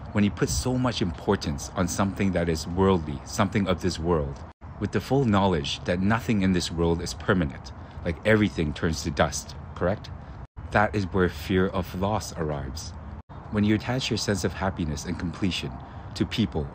when you put so much importance on something that is worldly, something of this world, with the full knowledge that nothing in this world is permanent, like everything turns to dust, correct? That is where fear of loss arrives. When you attach your sense of happiness and completion to people